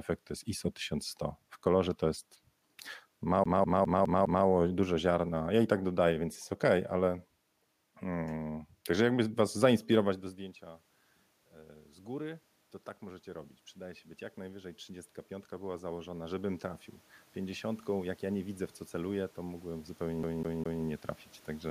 efekt to jest ISO 1100. W kolorze to jest mało, dużo ziarna, ja i tak dodaję, więc jest ok, ale Mm. Także jakby was zainspirować do zdjęcia e, z góry, to tak możecie robić. Przydaje się być jak najwyżej 35 była założona, żebym trafił. 50, jak ja nie widzę w co celuję, to mógłbym zupełnie nie trafić. Także